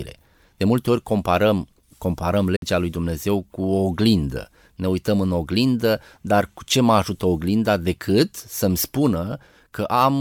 De multe ori comparăm, comparăm legea lui Dumnezeu cu o oglindă. Ne uităm în oglindă, dar cu ce mă ajută oglinda decât să-mi spună că am